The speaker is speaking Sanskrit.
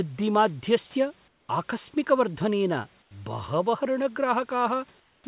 वृद्धिमाध्यस्य आकस्मिकवर्धनेन बहवः ऋणग्राहकाः